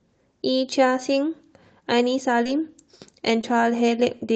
Yee Chia Hsing Aini Salim and Chua Hak Lien